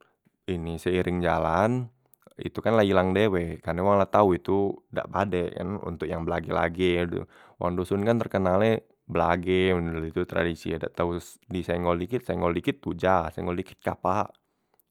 ini seereng jalan itu kan la ilang dewek karne wang la tau itu dak padek kan untok yang belage- belage e tu, wong doson kan terkenal e belage men itu tradisi e dak tau di s senggol dikit senggol dikit tujah, senggol dikit kapak